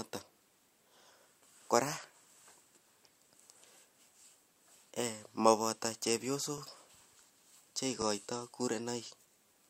noton kora komabata chepyosok cheikata kurenoik